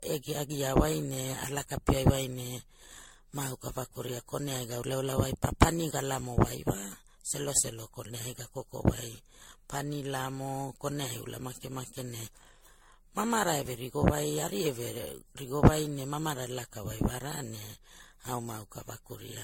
e giagia wai ne a laka piai wai ne ma aukavaku ria kone ai ga ulaula wai pa pani ga lamo wai wa seloselo koneai ga kokowai ani lamo, koneai ula makemake ne mamara eve rigowai ari eve rigowa ne mamara e laka wai wara e au ma aukavaku ria